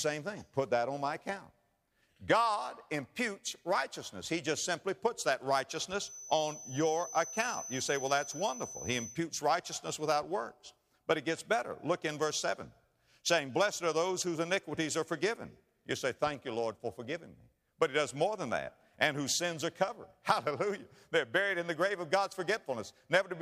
same thing. Put that on my account. God imputes righteousness. He just simply puts that righteousness on your account. You say, well, that's wonderful. He imputes righteousness without works. But it gets better. Look in verse 7 saying, Blessed are those whose iniquities are forgiven. You say, Thank you, Lord, for forgiving me. But he does more than that. And whose sins are covered. Hallelujah. They're buried in the grave of God's forgetfulness, never to be